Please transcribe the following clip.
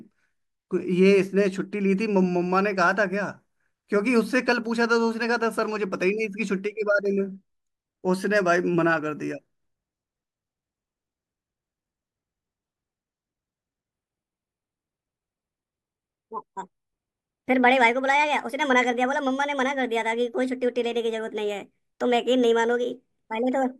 ये इसने छुट्टी ली थी मम- मम्मा ने कहा था क्या क्योंकि उससे कल पूछा था तो उसने कहा था सर मुझे पता ही नहीं इसकी छुट्टी के बारे में उसने भाई मना कर दिया हाँ, हाँ। फिर बड़े भाई को बुलाया गया उसने मना कर दिया बोला मम्मा ने मना कर दिया था कि कोई छुट्टी उट्टी लेने की जरूरत नहीं है तो मैं यकीन नहीं मानोगी पहले तो